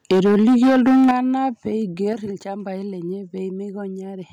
Etolikio ltung'ana pee eigerr lchambai lenye pee meikonyari